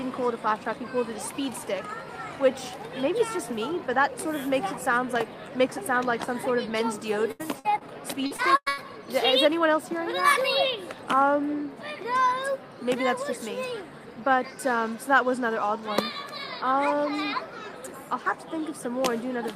didn't call it a flash drive. He called it a speed stick, which maybe it's just me, but that sort of makes it sound like makes it sound like some sort of men's deodorant. Speed stick. Is anyone else hearing that? Um, maybe that's just me. But um, so that was another odd one. Um, I'll have to think of some more and do another